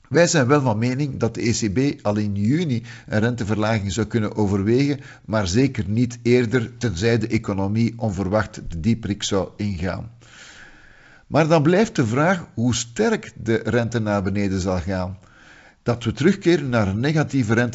Wij zijn wel van mening dat de ECB al in juni een renteverlaging zou kunnen overwegen, maar zeker niet eerder, tenzij de economie onverwacht de dieprik zou ingaan. Maar dan blijft de vraag hoe sterk de rente naar beneden zal gaan. Dat we terugkeren naar een negatieve rente